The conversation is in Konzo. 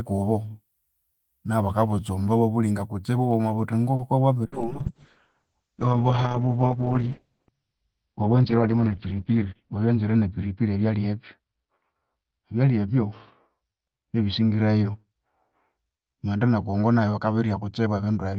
obo nabu bakabutsumba iwabulinga kutsibu ibwuma buthi ngo, bukabya bwabiryuma iwabahabu ibabulya babwanzire iwathekamu nepiripiri babwanzire nepiripiri ebyalya ebyo. Ebyalya ebyo byebisingireyo wamaghenda ne kongo nayu bakabirya kutsibu ebindu